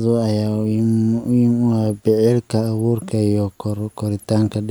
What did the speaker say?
ayaa muhiim u ah biqilka abuurka iyo koritaanka